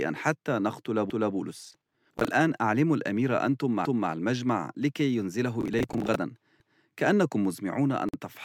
حتى نقتل بولس والآن أعلموا الأمير أنتم مع المجمع لكي ينزله إليكم غدا كأنكم مزمعون أن تفحصوا